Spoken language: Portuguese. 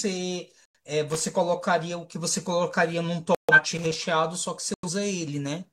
você. eh, você colocaria o que você colocaria num tomate recheado, só que você usa ele, né?